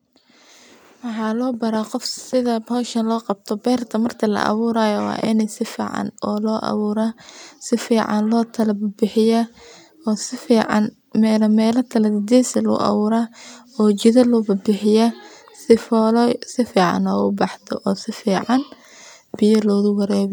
Maxaa loobara qof sidha hawshan loo qabto beerta marka laaburayo waa in sifican looaburaa sifican lookalabixiyaa oo sifican mela kalagagees eh loguabuura oo jidha loobibixiyaa sifolo sifican ogubaxdo oo sifican biya looguwaraabiyo.